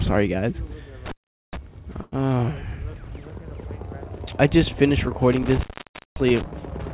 sorry, guys. Uh, I just finished recording